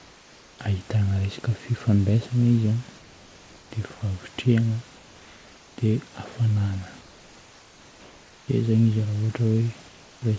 Ahitagna resaka fifandraisagna izy, dia fahavitrihagna, dia hafagnana. Zay zagny izy raha ohatra hoe